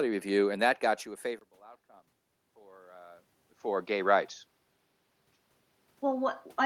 review, and that got you a favorable outcome for uh, for gay rights. Well, what I just